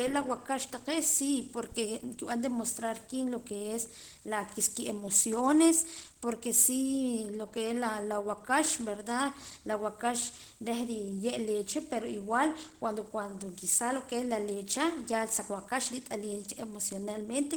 es la waakax taqee' sí porque nkib'an demostrar qiib' lo que es la kiemociones porque sí lo que es la la waakax verda la waakax reh riye' lecha pero igual cuando inkisaa lo que es la lecha ya sa waakax rat'aliin cha emocionalmente